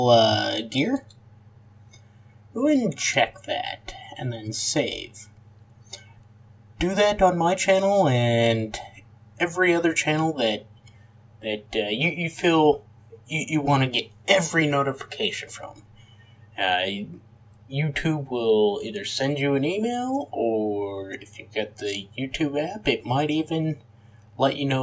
uh, gear? Go and check that, and then save. Do that on my channel and every other channel that that uh, you, you feel you, you want to get every notification from. Uh, YouTube will either send you an email or if you get the YouTube app, it might even let you know